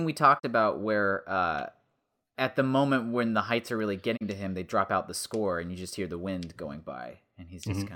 we talked about where uh, at the moment when the heights are really getting to him, they drop out the score, and you just hear the wind going by, and he's just mm-hmm. kind